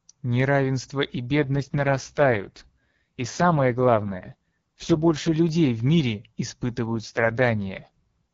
Неравенство и бедность нарастают, и, самое главное, все больше людей в мире испытывают страдания.